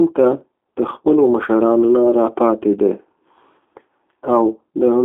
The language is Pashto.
ته د خپلو مشرانو نه را پاتی ده، او د